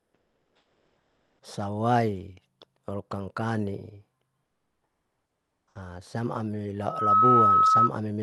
sawai, harukan kani siam amila labuan siam saamin